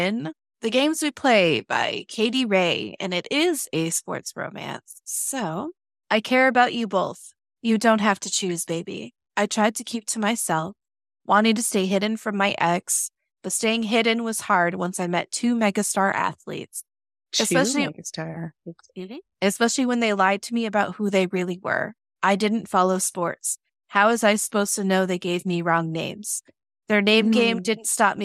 The Games We Play by Katie Ray, and it is a sports romance. So I care about you both. You don't have to choose, baby. I tried to keep to myself, wanting to stay hidden from my ex, but staying hidden was hard once I met two megastar athletes. especially, mhm. especially when they lied to me about who they really were. I didn't follow sports. How was I supposed to know they gave me wrong names? Their name mm-hmm. game didn't stop me